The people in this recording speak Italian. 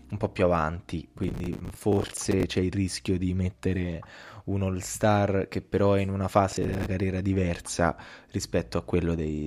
un po' più avanti, quindi forse c'è il rischio di mettere un all star che però è in una fase della carriera diversa rispetto a quello dei,